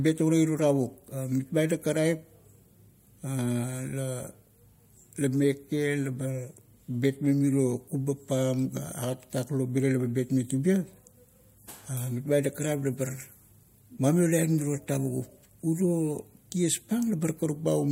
betong ara iro tavuk. Mitmaidang karaip lameke laba betmeng miro kubap pam ga aga tatak lop mirie laba betmeng tubiat, mitmaidang karaip labar ma miolaing miro tavukup. uro tiespang labar karuk ba